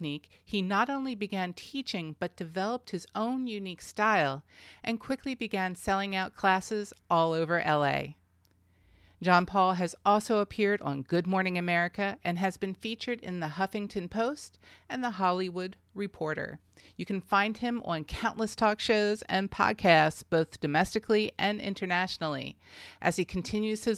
technique, he not only began teaching but developed his own unique style and quickly began selling out classes all over LA. John Paul has also appeared on Good Morning America and has been featured in the Huffington Post and the Hollywood Reporter. You can find him on countless talk shows and podcasts, both domestically and internationally, as he continues his